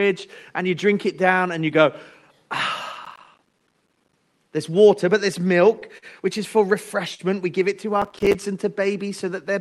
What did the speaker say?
fridge, and you drink it down, and you go, Ah. There's water, but there's milk, which is for refreshment. We give it to our kids and to babies so that their